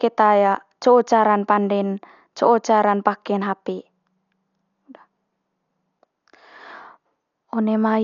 keta co cara'n pande'n, co cara'n pake'n hape. one mai